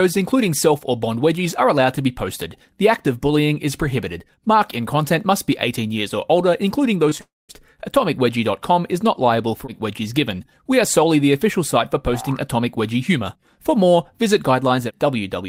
including self or bond wedgies, are allowed to be posted. The act of bullying is prohibited. Mark in content must be 18 years or older, including those who post. AtomicWedgie.com is not liable for wedgies given. We are solely the official site for posting Atomic Wedgie humor. For more, visit guidelines at